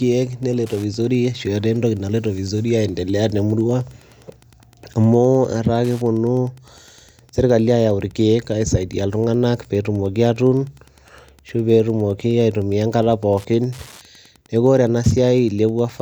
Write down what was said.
orkeek neloito vizuri ashu etaa entoki, naloito vizuri aendelea temurua ang'amu etaa kepuonu sirkali aayau irkeek. aisaidia iltunganak pee etumoki atuun ashu pee etumki ae aitumia enkata pookin. neeku ore ena siai eilepua